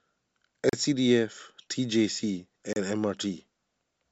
S C D F T J C and M R G